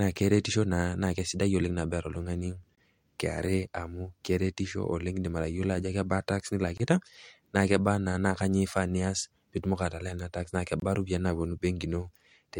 naa keretisho naa nabo eata oltung'ani KRA amu keretisho oleng, indim atayiolo ajo kebaa tax nilakita, naa kebaa naa kanyoo eifaa nias pitumoki atalaa ena tax naa kebaa iropiani nawuonu embenki ino